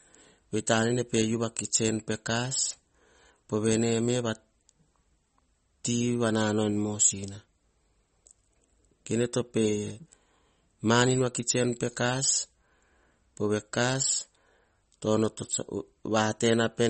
Vei tane nene pe u enu pe kas povene va nanao en mosina. Ene to pe manin kits enu pove kas tsa vatene pene